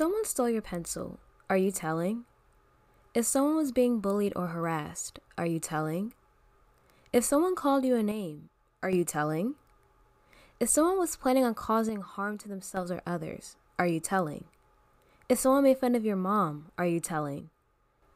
someone stole your pencil, are you telling? If someone was being bullied or harassed, are you telling? If someone called you a name, are you telling? If someone was planning on causing harm to themselves or others, are you telling? If someone made fun of your mom, are you telling?